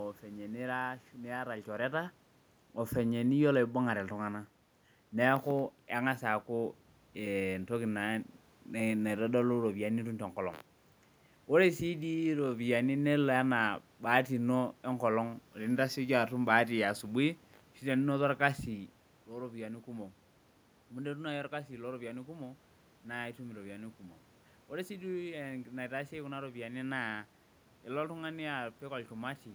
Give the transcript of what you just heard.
ovenye niraaa, nieta ilchoreta, ovenye niyiolo aibung'are iltungana, neaku eng'as aaku entoki naa naitodolu iropiyiani ninoto te nkolong. Ore sii dei iropiyiani nelo ana baati ino enkolong tenintasheki atum baati easubui ashu teninoto ilkasi looropiyiani kumok, amu teninoto nai ilkasi looropiyiani kumok naa itum iropiyiani kumok, ore sii doi netaasi kuna iropiyiani naaa ilo ltungani apik olkimati